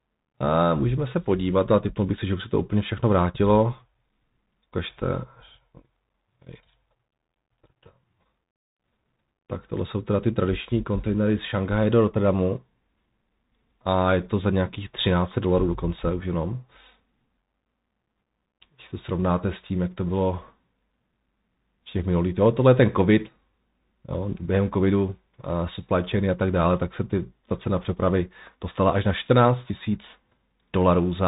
A můžeme se podívat, ale typnul bych si, že už se to úplně všechno vrátilo. Ukažte. Tak tohle jsou teda ty tradiční kontejnery z Šanghaje do Rotterdamu. A je to za nějakých 13 dolarů dokonce už jenom když to srovnáte s tím, jak to bylo v těch minulých, jo, tohle je ten covid, jo, během covidu a supply chain a tak dále, tak se ty, ta cena přepravy dostala až na 14 tisíc dolarů